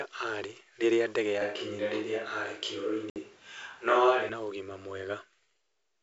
aarĩ rĩrĩa ndege yakinyire rĩrĩa aarĩ kĩoro-inĩ, no aarĩ na ũgima mwega.